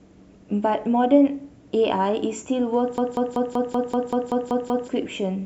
but modern A I is still working description